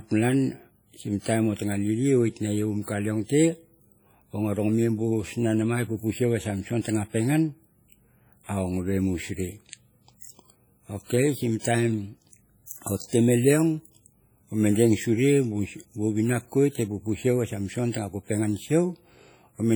malang sim time lili wit yeou mi ka leon, te bus nga nama e pupu siu samson a etna vamusur ok sim time ke leong ot te den suri vinakwit e papu sim samson ta ko pengan sim